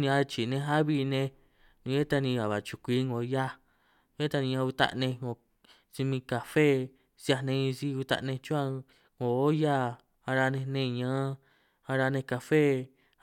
nī achi’i nej ngà rininj riñan ña’an rukû nī achi’i nej a’bbi nej nī bé taj nī ka’ ba chukwi ‘ngō hiaj bé ta nī ñan uta’ nej ‘ngō si min kafé si ‘hiaj nej bin si ûta’ nej chuhuâ ‘ngō olla ara nej nne ñaan ara nej kafé